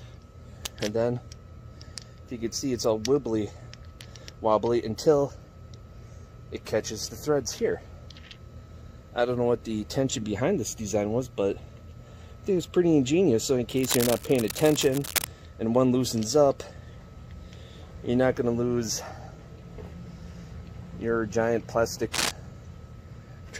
And then, if you can see, it's all wibbly wobbly until it catches the threads here. I don't know what the tension behind this design was, but I think it's pretty ingenious. So in case you're not paying attention and one loosens up, you're not going to lose your giant plastic